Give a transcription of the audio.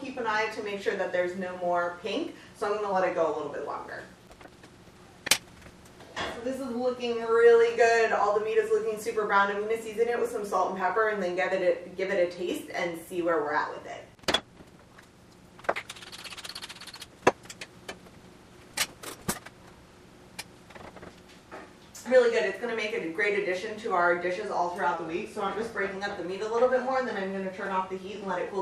to keep an eye to make sure that there's no more pink. So I'm going to let it go a little bit longer. So this is looking really good. All the meat is looking super brown. I'm going to season it with some salt and pepper and then give it a, give it a taste and see where we're at with it. really good. It's going to make it a great addition to our dishes all throughout the week. So I'm just breaking up the meat a little bit more, and then I'm going to turn off the heat and let it cool